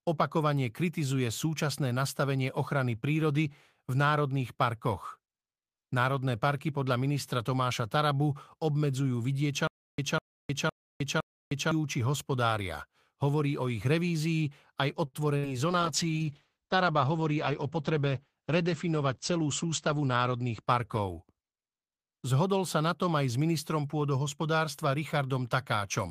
opakovane kritizuje súčasné nastavenie ochrany prírody v národných parkoch. Národné parky podľa ministra Tomáša Tarabu obmedzujú vidiečanov, žijú či hospodária. Hovorí o ich revízii, aj otvorení zonácií. Taraba hovorí aj o potrebe redefinovať celú sústavu národných parkov. Zhodol sa na tom aj s ministrom pôdohospodárstva Richardom Takáčom.